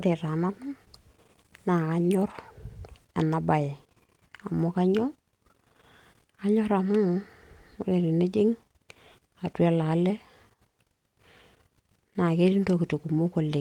Ore taa nanu naa kanyorr ena baye, amu kainyoo, kanyorr amu ore tenijing' atua ele ale naa ketii ntokitin kumok oleng'